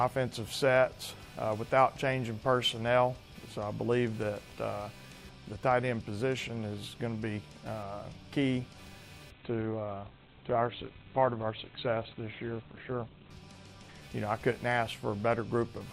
offensive sets uh, without changing personnel. So I believe that uh, the tight end position is going to be uh, key to uh, to our part of our success this year for sure. You know, I couldn't ask for a better group of